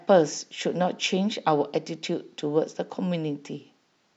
apples should not change our attitude towards the community